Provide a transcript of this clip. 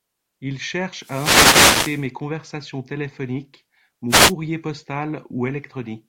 Ils cherchent à intercepter mes conversations téléphoniques, mon courrier postal ou électronique.